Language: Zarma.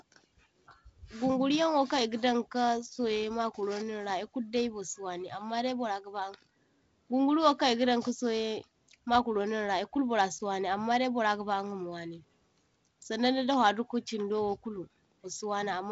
gunguriyaŋ wo kan igadan ka soye makaronora ikulu dai bar si wani amma dai bara gaba, gunguri wo kaŋ iga daŋ ka soye macaronora ikul bara si wani amma dai bara gaba inga ma wani, sannaŋ da dafaduka chindowo kulu isi wana amm